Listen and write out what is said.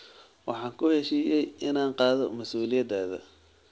Waxaan ku heshiiyey inaan qaado masuuliyadaada